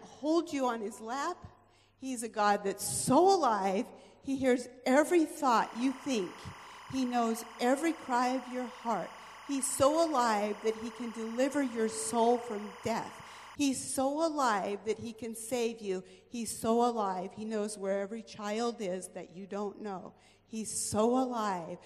hold you on his lap. He's a God that's so alive, He hears every thought you think. He knows every cry of your heart. He's so alive that he can deliver your soul from death. He's so alive that he can save you. He's so alive. He knows where every child is that you don't know. He's so alive